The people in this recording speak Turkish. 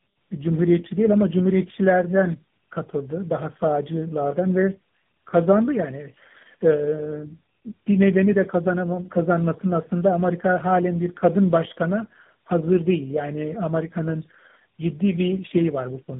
cumhuriyetçi değil ama cumhuriyetçilerden katıldı. Daha sağcılardan ve kazandı yani. E, Bir nedeni de kazanamam, kazanmasının aslında Amerika halen bir kadın başkana hazır değil. Yani Amerika'nın ciddi bir şey var bu konuda.